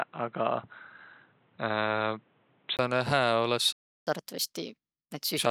aga sääne hää olõs arvatavastõ näütüses